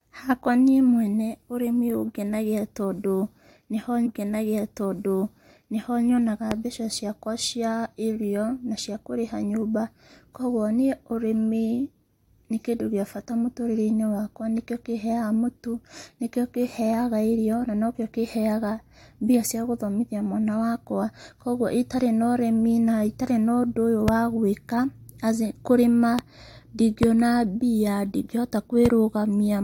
Hakwa niĩ mwene, ũrĩmi ũngenagia tondũ nĩho nyonaga mbeca ciakwa cia irio, na cia kũrĩha nyũmba, koguo niĩ ũrĩmi nĩ kĩndũ gĩa bata mũturĩreinĩ wakwa, nĩkĩo kĩheaga mũtu, nĩkĩo kĩheaga irio, na nokĩo kĩheaga mbia cia gũthomithia mwana wakwa, koguo itarĩ na ũrĩmi na itarĩ na ũndũ ũyũ wa gwĩka, kũrĩma, ndingĩona mbia, ndingĩhota kwĩrũgamia